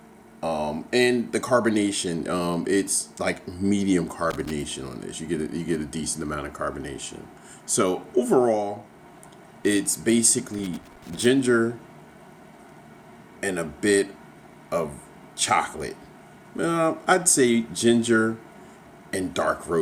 um, and the carbonation um, it's like medium carbonation on this you get a, you get a decent amount of carbonation so overall it's basically ginger and a bit of chocolate uh, I'd say ginger and dark